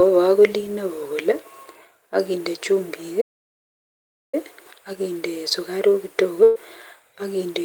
kobakulit neon akinde chumbik, akinde sugaruk tuten akinde